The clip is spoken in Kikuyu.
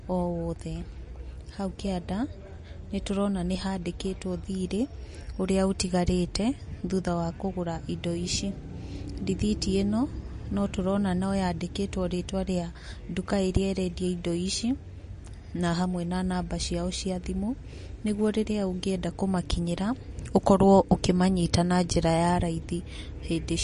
o wothe. Haũ kĩanda nĩ tũrona nĩ haandĩkĩtwo thiirĩ ũrĩa ũtĩgarĩte thũtha wa kũgũra indo ici. Rithiti ino no tũrona no yaandĩkĩtwo rĩtwa rĩa ndũka iria ĩrendia indo ici na hamwe na namba ciao cia thimũ nĩgũo rĩrĩa ũngĩenda kũmakinyira ũkorwo ũkĩmanyita na njĩra ya raithi hĩndĩ